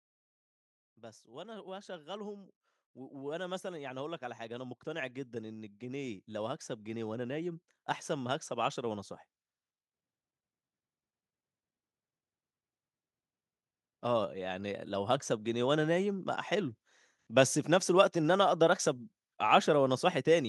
بس وانا واشغلهم و... وانا مثلا يعني هقول لك على حاجه انا مقتنع جدا ان الجنيه لو هكسب جنيه وانا نايم احسن ما هكسب 10 وانا صاحي اه يعني لو هكسب جنيه وانا نايم ما حلو بس في نفس الوقت ان انا اقدر اكسب 10 وانا صاحي تاني